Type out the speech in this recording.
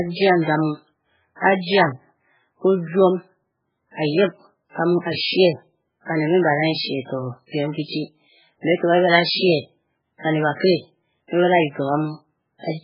jan, a- jan, oo-jwom, a yip gamu a she baned mbe ba danghe eshe to biem kijii, mbe to ba yibing ba da she baned bakire mbe da yip to kamu bachi